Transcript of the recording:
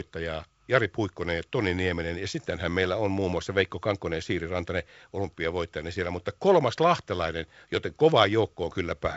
Jari Puikkonen ja Toni Nieminen. Ja sittenhän meillä on muun muassa Veikko Kankkonen ja Siiri Rantanen olympiavoittajana siellä. Mutta kolmas lahtelainen, joten kovaa joukkoon kyllä